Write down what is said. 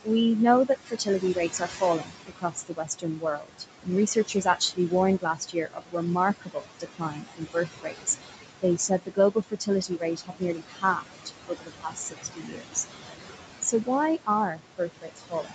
we know that fertility rates are falling across the Western world, and researchers actually warned last year of a remarkable decline in birth rates. They said the global fertility rate had nearly halved over the past 60 years. So, why are birth rates falling?